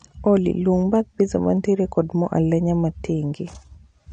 Olly, luong bath piza mantiere kod mor alenya matenge